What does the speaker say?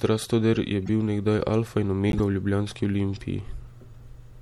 Rastoder je bil nekdaj alfa in omega v ljubljanski Olimpiji.